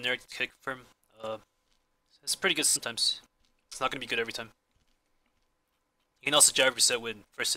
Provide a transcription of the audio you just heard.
of Nerd Kick Firm? Uh, it's pretty good sometimes. It's not going to be good every time. You can also jab reset when first